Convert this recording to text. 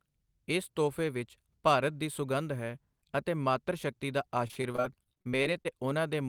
ਇਸ ਤੋਹਫ਼ੇ ਵਿੱਚ ਭਾਰਤ ਦੀ ਸੁਗੰਧ ਹੈ ਅਤੇ ਮਾਤਰ ਸ਼ਕਤੀ ਦਾ ਅਸ਼ੀਰਵਾਦ, ਮੇਰੇ ਤੇ ਉਨ੍ਹਾਂ ਦੇ